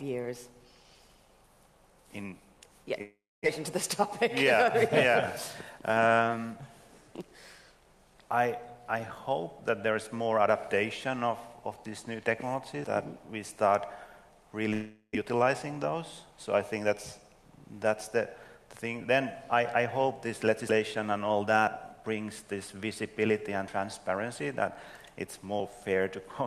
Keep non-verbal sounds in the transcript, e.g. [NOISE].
years? In yeah, to this topic. Yeah, [LAUGHS] yeah. Um, I, I hope that there is more adaptation of, of these new technologies, that we start really utilizing those. So I think that's, that's the thing. Then I, I hope this legislation and all that brings this visibility and transparency that it's more fair to [LAUGHS] co